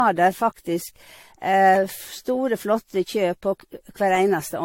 der faktisk f store, flotte kjø på k hver eneste